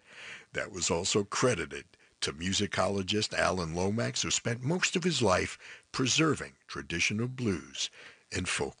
that was also credited to musicologist Alan Lomax, who spent most of his life preserving traditional blues and folk